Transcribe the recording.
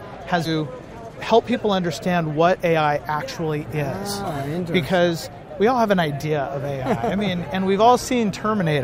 has to help people understand what AI actually is. Ah, because we all have an idea of AI. I mean, and we've all seen Terminator.